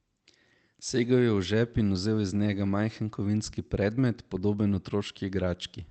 Segel je v žep in vzel iz njega majhen kovinski predmet, podoben otroški igrački.